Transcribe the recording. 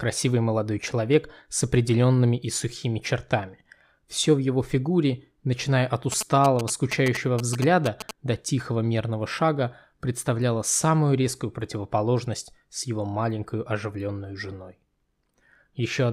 красивый молодой человек с определенными и сухими чертами. Все в его фигуре, начиная от усталого, скучающего взгляда до тихого мерного шага, представляло самую резкую противоположность с его маленькой оживленной женой. Еще